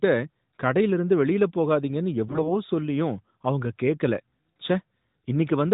கடையிலிருந்து வெளியில போகாதீங்கன்னு எவ்ளோ சொல்லியும் அவங்க கேக்கலை, ச்சே இன்னிக்கு வந்த